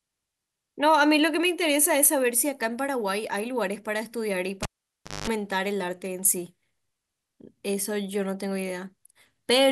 No, a mí lo que me interesa es saber si acá en Paraguay hay lugares para estudiar y fomentar el arte en sí. Eso yo no tengo idea. Pero